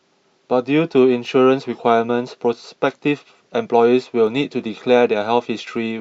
but due to insurance requirements prospective employees will need to declare their health history